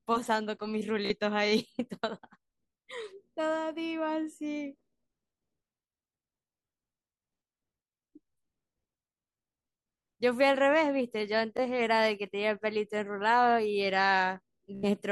posando con mis rulitos ahí, toda, toda diva sí. Yo fui al revés, viste, yo antes era de que tenía el pelito enrulado y era bien